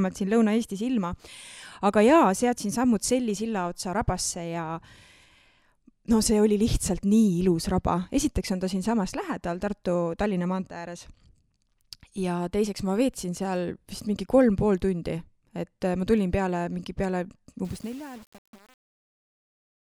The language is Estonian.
vähemalt siin Lõuna-Eestis ilma. aga jaa, seadsin sammud Selli silla otsa rabasse ja no see oli lihtsalt nii ilus raba, esiteks on ta siinsamas lähedal Tartu, Tallinna maantee ääres. ja teiseks ma veetsin seal vist mingi kolm pool tundi, et äh, ma tulin peale mingi peale umbes nelja ajal vist hakkasin ära tulema.